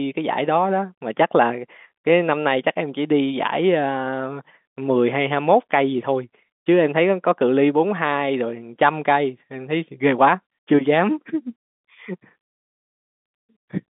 cái giải đó đó mà chắc là cái năm nay chắc em chỉ đi giải uh, 10 hay 21 cây gì thôi chứ em thấy có cự ly 42 rồi 100 cây em thấy ghê quá chưa dám